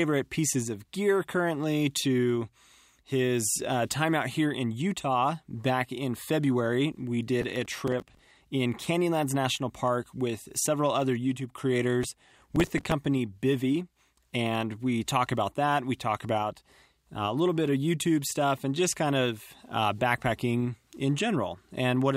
favorite pieces of gear currently to his uh, time out here in Utah back in February. We did a trip in Canyonlands National Park with several other YouTube creators with the company Bivy. And we talk about that. We talk about uh, a little bit of YouTube stuff and just kind of uh, backpacking in general and what